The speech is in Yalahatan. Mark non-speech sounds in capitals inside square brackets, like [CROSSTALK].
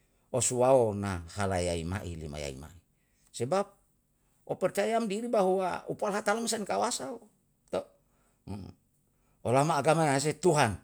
osuwao na halayaima'i lemayaima, sebab, umpercaya diri bahwa upu lahatala seng i kawasao to? [HESITATION] olamma agama nayase tuhan,